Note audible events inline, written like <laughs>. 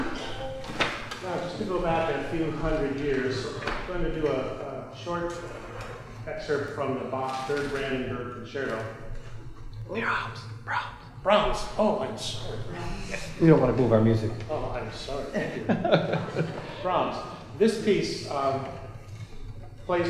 short excerpt from the Bach Third Brandenburg Concerto. Brahms. Brahms. Brahms. Oh, I'm sorry. You don't want to move our music. Oh, I'm sorry. Thank you. Brahms. <laughs> This piece um, plays